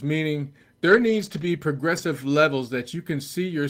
meaning there needs to be progressive levels that you can see